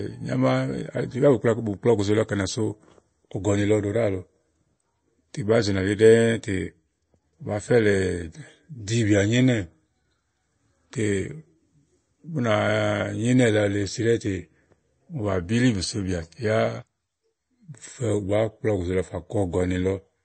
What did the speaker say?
yà bù kpla ògòzè lɔ kɛ̀nìà so ɔ̀gɔ̀nì lɔ ɖò ɖàlɔ ɖɛ̀ɛ̀ té bàà fɛ lɛ ɖi bìà nyo ínɛ̀ ùni bùnà tè ù nyo ìnɛ lɔ lèe ɖɛ̀ɛ̀ tè bà bìlĩ biso bìà tè ya bù kpla ògòzè lɔ kɔ ògɔ̀nì lɔ